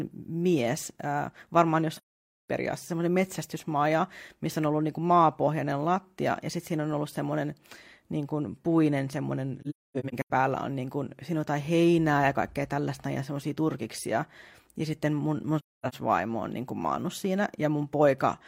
mies, äh, varmaan jossain Tyli-Siperiassa, semmoinen metsästysmaaja, missä on ollut niin kuin maapohjainen lattia, ja sitten siinä on ollut semmoinen niin kuin puinen semmoinen levy, minkä päällä on niin kuin, siinä on jotain heinää ja kaikkea tällaista ja semmoisia turkiksia. Ja sitten mun, mun sairasvaimo on niin kuin maannut siinä, ja mun poika